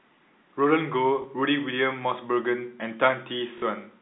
Roland Goh Rudy William Mosbergen and Tan Tee Suan